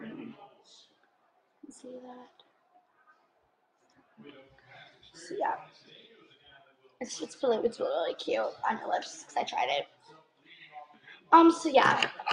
See that? So yeah. It's, it's really it's really, cute on your lips because I tried it. Um, so yeah.